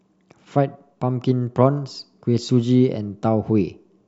Fried Pumpkin Prawns Kuih Suji and Tau Huay